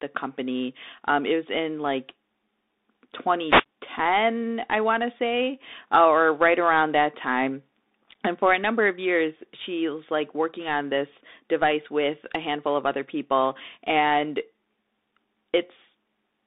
the company um it was in like 20 10, I want to say, uh, or right around that time. And for a number of years, she's like working on this device with a handful of other people. And it's,